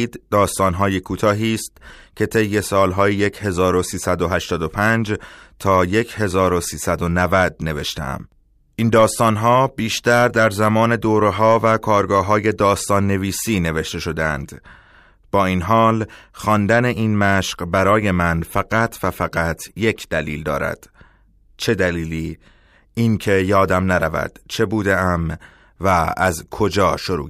داستانهای کوتاهی است که طی سالهای 1385 تا 1390 نوشتم. این داستانها بیشتر در زمان ها و کارگاه های داستان نویسی نوشته شدند. با این حال خواندن این مشق برای من فقط و فقط یک دلیل دارد. چه دلیلی؟ اینکه یادم نرود چه بودم و از کجا شروع